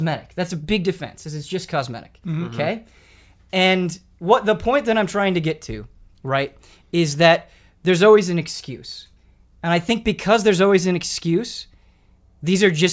cosmetic. That's a big defense. Is it's just cosmetic. Mm-hmm. Okay? And what the point that I'm trying to get to, right, is that there's always an excuse. And I think because there's always an excuse, these are just